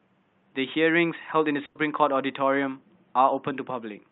the hearings held in The Supreme Court auditorium are open to public